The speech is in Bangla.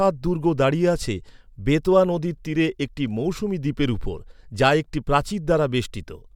দুর্গ দাঁড়িয়ে আছে বেতোয়া নদীর তীরে একটি মৌসুমী দ্বীপের উপর, যা একটি প্রাচীর দ্বারা বেষ্টিত।